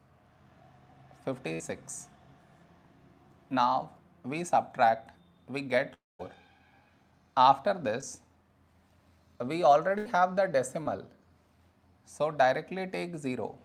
56. Now we subtract, we get 4. After this, we already have the decimal. So, directly take 0.